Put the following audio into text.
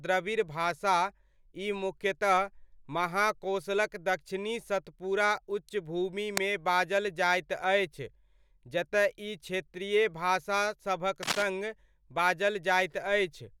द्रविड़ भाषा, ई मुख्यतः महाकोशलक दक्षिणी सतपुरा उच्चभूमिमे बाजल जाइत अछि, जतय ई क्षेत्रीय भाषासभक सङ्ग बाजल जाइत अछि।